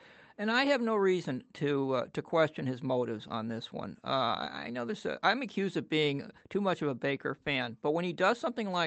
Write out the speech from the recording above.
And I have no reason to uh, to question his motives on this one. Uh, I know this. Uh, I'm accused of being too much of a Baker fan, but when he does something like